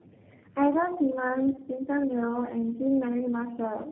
Ida Simmons Vincent Leow and Jean Mary Marshall